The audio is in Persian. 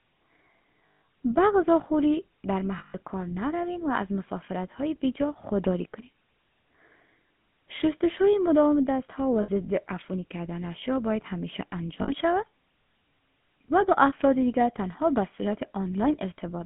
به خوری در محل کار نروین و از مسافرت های بیجا خودداری کنین. شستشوی مدام دست ها و ضد افونی کردن اشیا باید همیشه انجام شود و با افراد دیگر تنها به صورت آنلاین ارتباط